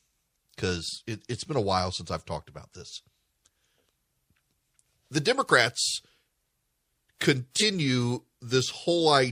because it, it's been a while since I've talked about this. The Democrats continue this whole